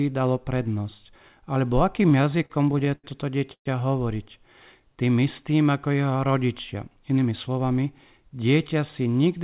dalo prednosť, alebo akým jazykom bude toto dieťa hovoriť, tým istým ako jeho rodičia, inými slovami, Dieťa si nikdy